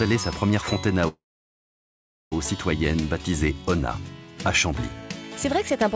sa première fontaine à eau citoyenne baptisée ONA, à Chambly. C'est vrai que c'est